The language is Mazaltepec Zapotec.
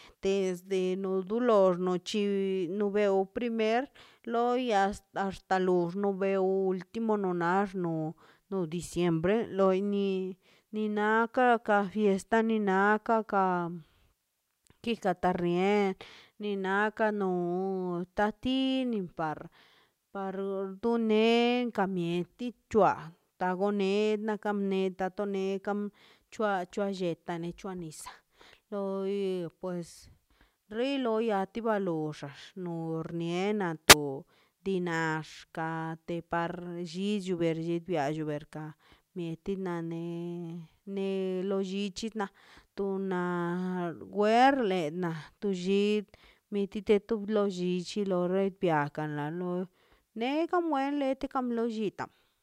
desde no do lo nuchi no beo primer loia hasta no bew nmono naxno no diciembre loi ni ni na ka kan fier esta ni nakan xa kika tarnier ni nakan no tatir bar par to ne ka bieti c̱hua kano ne nako neta to ne kam c̱hoa c̱hua lletaꞌ c̱hua nisaꞌ loi pues ri la loi anti baloxax no nie na to diinax ka ate parx mieti na ne ne lollichi na tona werle na to lli guid mieti tu lo llichi lo roi piakan na loi ne kan muel neteka lo llikan